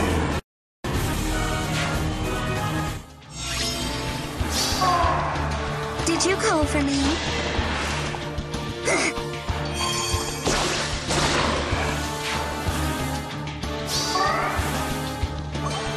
Did you call for me?